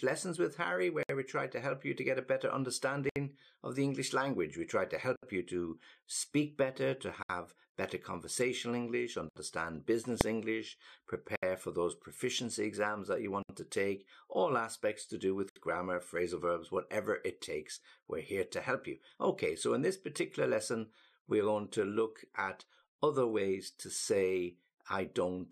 Lessons with Harry, where we try to help you to get a better understanding of the English language. We try to help you to speak better, to have better conversational English, understand business English, prepare for those proficiency exams that you want to take, all aspects to do with grammar, phrasal verbs, whatever it takes. We're here to help you. Okay, so in this particular lesson, we're going to look at other ways to say I don't